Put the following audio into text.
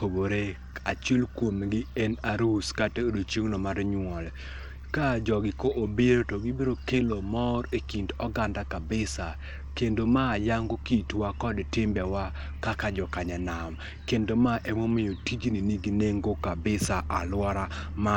opogore achiel kuom gi en arus kata odiechieng' no mar nyuol. Ka jogi ka obiro to gibiro kelo mor ekind oganda kabisa kendo ma yango kitwa kod timbewa kaka joka nyanam. Kendo ma emomiyo tijni nigi nengo kabisa aluora